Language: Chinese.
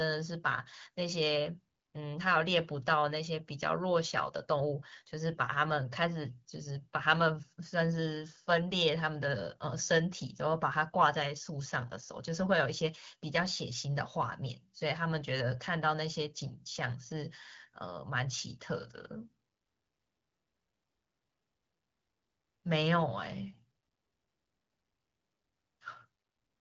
真的是把那些嗯，还有猎捕到那些比较弱小的动物。就是把他们开始，就是把他们算是分裂他们的呃身体，然后把它挂在树上的时候，就是会有一些比较血腥的画面，所以他们觉得看到那些景象是呃蛮奇特的。没有诶、